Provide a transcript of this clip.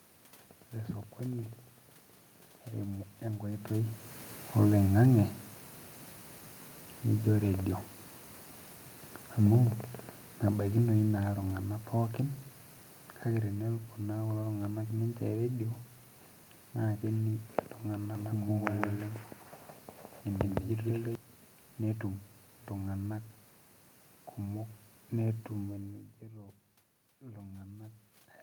losokoni eimu enkoitoi ormutandao nijo redio amu mebakinoi na i ltunganak pookin na kening ltunganak kumok enejitoi netum ltunganak netum